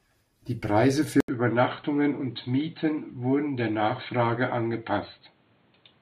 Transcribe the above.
Die Preise für Übernachtungen und Mieten wurden der Nachfrage angepasst.